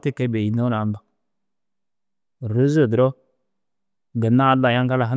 te kee bênno na allau rôza duro ginna Allayi aŋkala